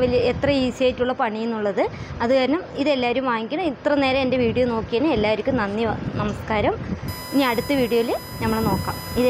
വലിയ എത്ര ഈസി ആയിട്ടുള്ള പണി എന്നുള്ളത് അത് കാരണം ഇതെല്ലാവരും വാങ്ങിക്കണം ഇത്ര നേരം എൻ്റെ വീഡിയോ നോക്കിയതിന് എല്ലാവർക്കും നന്ദി നമസ്കാരം ഇനി അടുത്ത വീഡിയോയിൽ നമ്മൾ നോക്കാം